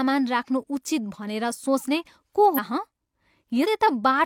राख्नु उचित भनेर सोच्ने को हँ? यसले त बाटो